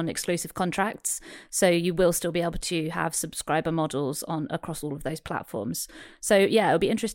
exclusive contracts. So you will still be able to have subscriber models on across all of those platforms. So yeah, it'll be interesting